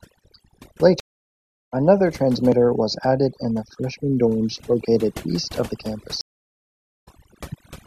Later, another transmitter was added in the freshman dorms located east of the campus.